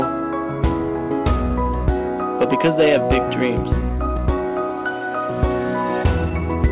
But because they have big dreams,